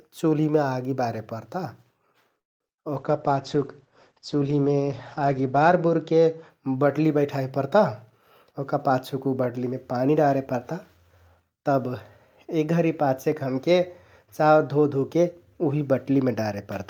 चुल्हिमे आगि बारे परता । ओहका पाछुक चुल्हिमे आगि बारबुरके बट्लि बैठाइक परता । ओहका पाछुक उ बट्लिमे पानी डारे परता । तब एक घरिक पाछेक हमके चाउर धो धुके हमके उहि बट्लिमे डारे परता